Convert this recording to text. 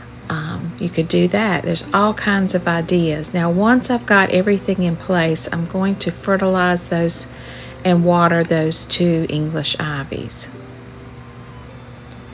um, you could do that. There's all kinds of ideas. Now once I've got everything in place, I'm going to fertilize those and water those two English ivies.